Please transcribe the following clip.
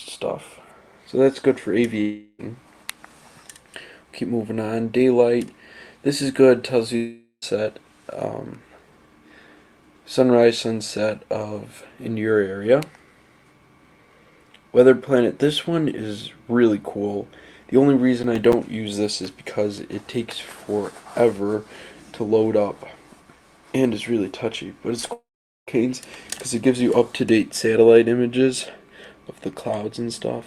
stuff. So that's good for aviation. Keep moving on. Daylight. This is good. Tells you sunset, um, sunrise, sunset of in your area. Weather Planet. This one is really cool. The only reason I don't use this is because it takes forever to load up. And it's really touchy. But it's cool hurricanes because it gives you up-to-date satellite images of the clouds and stuff.